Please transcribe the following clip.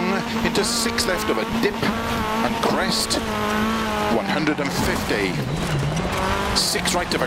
into six left of a dip and crest 150 six right of